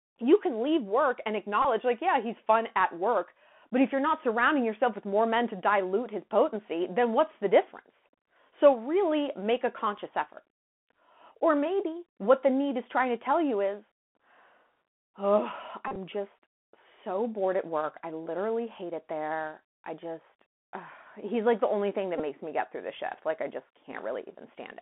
You can leave work and acknowledge, like, yeah, he's fun at work, but if you're not surrounding yourself with more men to dilute his potency, then what's the difference? So really make a conscious effort. Or maybe what the need is trying to tell you is, oh, I'm just so bored at work. I literally hate it there. I just, uh, he's like the only thing that makes me get through the shift. Like, I just can't really even stand it.